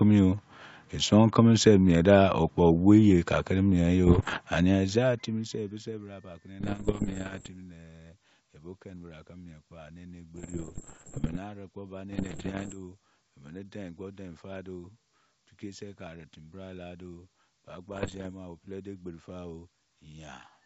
kimi ezon kimi mieda okpowei kakini mieyo ania ezetimisa ebise braba kere agomie ghasi yeraga ikiegha timine ebi keni bra kemie kpo ani enegberii mene anikpo bone diyan do emene deein kpo dein do pikesu arutimi bre ladi ba gua siyanmugha o piledo egberi da yah